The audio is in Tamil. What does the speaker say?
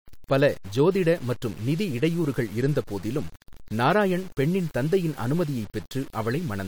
பல ஜோதிட மற்றும் நிதி இடையூறுகள் இருந்தபோதிலும், நாராயண் பெண்ணின் தந்தையின் அனுமதியைப் பெற்று அவளை